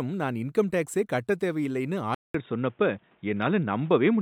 நான் இன்கம் டேக்ஸே கட்டத் தேவையில்லைன்னு ஆடிட்டர் சொன்னப்ப என்னால நம்பவே